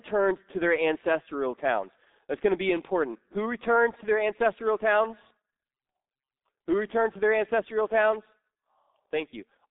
returned to their ancestral towns that's going to be important who returned to their ancestral towns who returned to their ancestral towns thank you